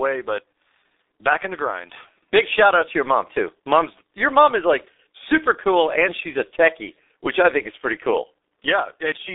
away, but back in the grind. Big shout out to your mom too. Mom's your mom is like super cool, and she's a techie, which I think is pretty cool. Yeah, and she's